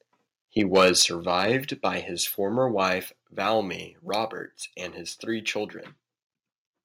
He was survived by his former wife Valmai Roberts and his three children.